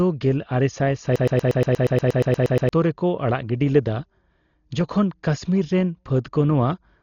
ᱫᱚ ᱜᱮᱞᱟᱨᱮᱥᱟᱭ ᱥᱟᱭᱟᱝ ᱚᱠᱛᱚ ᱨᱮ ᱠᱚ ᱟᱲᱟᱜ ᱜᱤᱰᱤ ᱞᱮᱫᱼᱟ ᱡᱮᱠᱷᱚᱱ ᱠᱟᱥᱢᱤᱨ ᱨᱮᱱ ᱯᱷᱟᱹᱫ ᱱᱚᱣᱟ